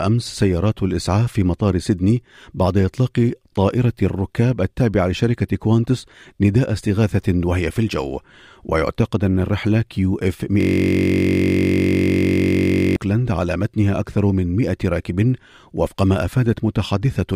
أمس سيارات الإسعاف في مطار سيدني بعد إطلاق طائرة الركاب التابعة لشركة كوانتس نداء استغاثة وهي في الجو ويعتقد أن الرحلة كيو اف أوكلاند على متنها أكثر من 100 راكب وفق ما أفادت متحدثة